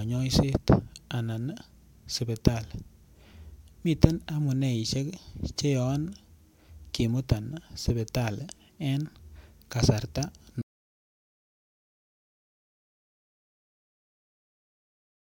konyoiset anan sipitali miten amuneishek kii cheyoon kimutan sipitali en kasarta no akimutin